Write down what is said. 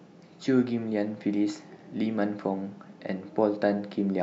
Chew Ghim Lian Phyllis Lee Man Fong and Paul Tan Kim Liang